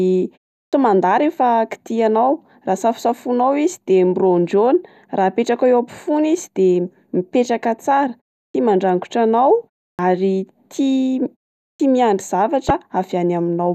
tsy mandà rehefa kitihanao, raha safosafonao izy de miraondrôna, raha apetraka eo ampofoana izy de mipetraka tsara tsy mandrangotra anao ary tia tia miandry zavatra avy any aminao